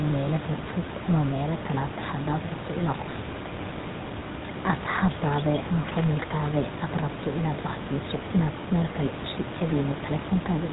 mela fogfog ama mela kalate hadad rabto inad qof asxabtade ama familkade ad rabto inad wax siiso inad Mel kale usii aadeynin talefoonkaga